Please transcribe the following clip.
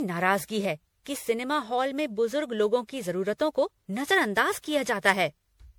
नाराजगी है कि सिनेमा हॉल में बुजुर्ग लोगों की जरूरतों को नजरअंदाज किया जाता है।